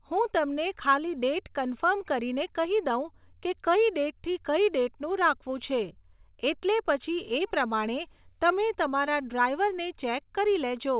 હું તમને ખાલી ડેટ કન્ફર્મ કરીને કહી દઉં કે કઈ ડેટથી કઈ ડેટનું રાખવું છે, એટલે પછી એ પ્રમાણે તમે તમારા ડ્રાઇવરને ચૅક કરી લેજો.